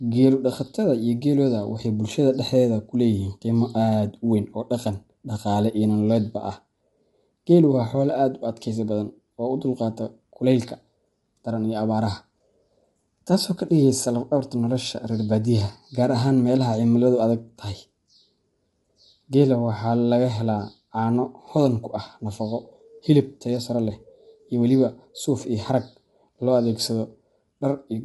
Gelu daqatada iyo geelooda waxay bulshada dhexdeeda ku leeyihiin qiimo aad u weyn oo dhaqan, dhaqaale, iyo nololeedba ah. Geelu waa xoolo aad u adkaysi badan oo u dulqaata kulaylka daran iyo abaaraha, taasoo ka dhigaysa laf dhabarta nolosha reer badiyaha, gaar ahaan meelaha cimiladu adag tahay. Geela waxaa laga helaa caano hodan ku ah nafaqo, hilib tayo sare leh, iyo waliba suuf iyo harag loo adeegsado dhar iyo